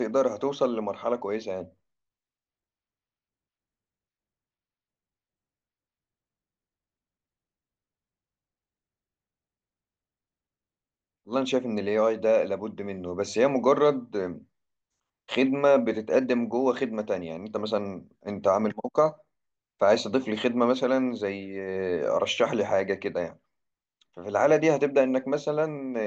تقدر هتوصل لمرحلة كويسة يعني والله انا شايف ان الاي اي ده لابد منه بس هي مجرد خدمة بتتقدم جوه خدمة تانية يعني انت مثلا انت عامل موقع فعايز تضيف لي خدمة مثلا زي آه، رشح لي حاجة كده يعني ففي الحالة دي هتبدأ إنك مثلا